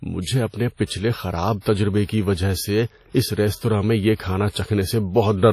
مجھے اپنے پچھلے خراب تجربے کی وجہ سے اس ریستوراں میں یہ کھانا چکھنے سے بہت ڈر